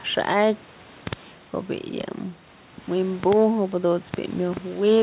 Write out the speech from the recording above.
xa'atyë ko'o bi'i yë winbujëp bi'i myoj wysëp